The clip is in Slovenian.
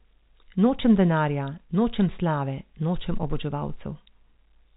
Nočem denarja, nočem slave, nočem oboževalcev.